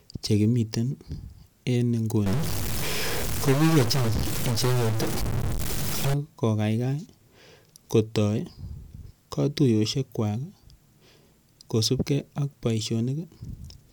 chekimite en nguni kokikocham icheget akokaikai kotoi katuiyoshekwak kosubkei ak boishonik